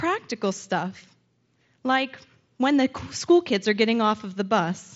practical stuff. Like when the school kids are getting off of the bus,